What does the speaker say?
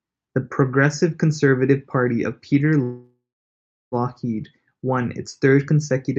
The Progressive Conservative Party of Peter Lougheed won its third consecutive